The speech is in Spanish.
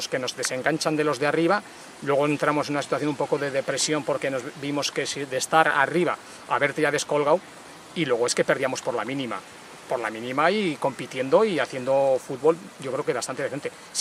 los que nos desenganchan de los de arriba, luego entramos en una situación un poco de depresión porque nos vimos que de estar arriba a verte ya descolgado, y luego es que perdíamos por la mínima por la mínima y compitiendo y haciendo fútbol, yo creo que bastante decente. Sí